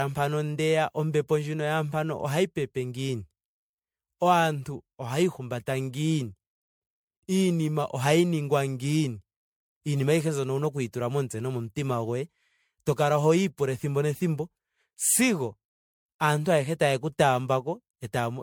mpano ndeya ombepo ndjino yaampano ohayi pepe ngiini. Aantu ohaya ihumbata ngiini. iinima ohayi ningwa ngiini. iinima ayihe mbyono owuna okuyi tula momutse nomomutima goye. yo kala hoyi ipula ethimbo nethimbo. sigo aantu ayehe tayeku taamba ko. etaya.